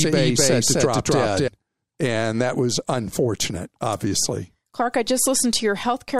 so eBay said to drop dead. And that was unfortunate, obviously. Clark, I just listened to your healthcare